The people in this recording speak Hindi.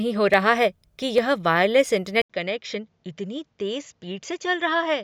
नहीं हो रहा है कि यह वायरलेस इंटरनेट कनेक्शन इतनी तेज स्पीड से चल रहा है।